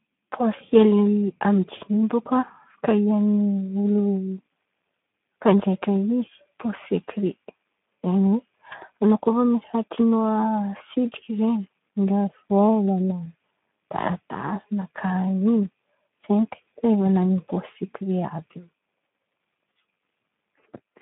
Pôsy hely amy jin̈y bôka fikain̈olo -mpanjaitra izy pôsy sekre zen̈y, an̈ao kô fa misy raha tian̈ao asitriky zen̈y ndre vôla na taratasy na karàha in̈y zen̈y ten̈a ilaivan̈a pôsy sekre àby in̈y.